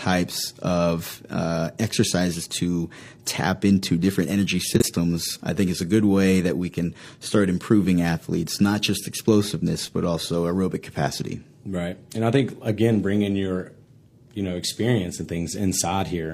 types of uh, exercises to tap into different energy systems, I think is a good way that we can start improving athletes, not just explosiveness, but also aerobic capacity. Right, and I think again bringing your you know experience and things inside here